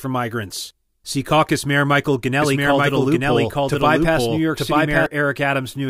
for migrants, Secaucus Mayor Michael Gonnelli called it a loophole to bypass New York City Mayor Eric Adams' new